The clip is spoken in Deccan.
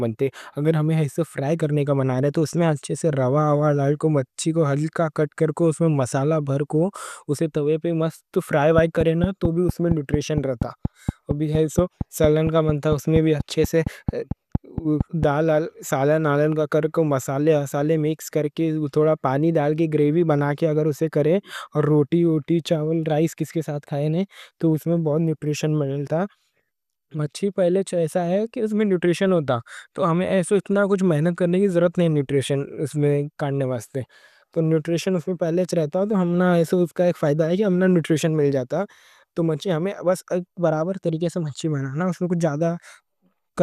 بنتے۔ اگر ہمنا ایسا فرائے کرنے کا بنا رہا ہے تو اُس میں اچھے سے روا، آوا، لال کو، مچھی کو ہلکا کٹ کرکو، اُس میں مسالا بھر کو، اُسے توے پہ مست فرائے بھائی کرے تو بھی اُس میں نیوٹریشن رہتا۔ ابھی ایسا سالن کا بنتا، اُس میں بھی اچھے سے سالن آلن کا کرکو، مسالے ہسالے مکس کرکے، تھوڑا پانی ڈال کے گریوی بنا کے اگر اُسے کرے اور روٹی اوٹی، چاول، رائس کے ساتھ کھائے، نہیں تو اُس میں بہت نیوٹریشن ملتا۔ مچھی پہلے جو ایسا ہے کہ اُس میں نیوٹریشن ہوتا، تو ہمیں ایسا اتنا کچھ محنت کرنے کی ضرورت نہیں، نیوٹریشن اُس میں کھانے واسطے۔ تو نیوٹریشن اُس میں پہلے جو رہتا، تو ہمنا ایسا اُس کا ایک فائدہ ہے کہ ہمنا نیوٹریشن مل جاتا۔ تو ہمیں بس ایک برابر طریقے سے مچھی بنانا، اُس میں کچھ زیادہ